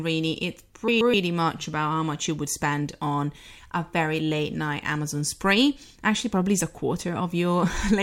really it's pretty much about how much you would spend on a very late night Amazon spree. Actually, probably is a quarter of your